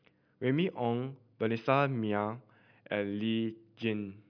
Remy Ong Vanessa Mae and Lee Tjin